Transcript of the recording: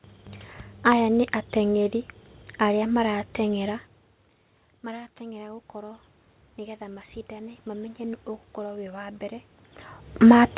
Aya nĩ ateng'eri arĩa marateng'era. Marateng'era gũkorwo nĩgetha macindane mamenye nũ ũgũkorwo wĩ wa mbere.